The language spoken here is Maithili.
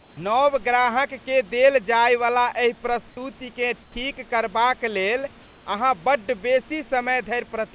नव ग्राहककेँ देल जायवला एहि प्रस्तुतिकेँ ठीक करबाक लेल अहाँ बड्ड बेसी समय धरि